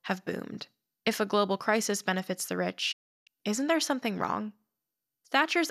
have boomed. If a global crisis benefits the rich, isn't there something wrong? Thatcher's